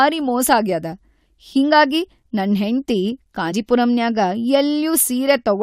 ಭಾರೀ ಮೋಸಾಗ್ಯಾದ‌, ಹಿಂಗಾಗಿ ನನ್‌ ಹೆಂಡ್ತಿ ಕಾಂಜಿಪುರಂನ್ಯಾಗ ಎಲ್ಲ್ಯೂ ಸೀರಿ